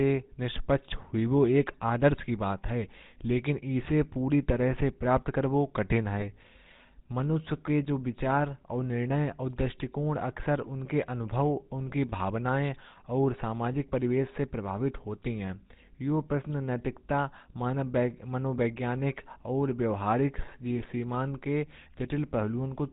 निष्पक्ष हुई वो एक आदर्श की बात है। लेकिन इसे पूरी तरह से प्राप्त करना कठिन है। मनुष्य के जो विचार और निर्णय और दृष्टिकोण अक्सर उनके अनुभव। उनकी भावनाएं और सामाजिक परिवेश से प्रभावित होते हैं। जो प्रश्न नैतिकता, मानव भाग्य, मनोवैज्ञानिक। और व्यवहारिक जी श्रीमान के चिपलून को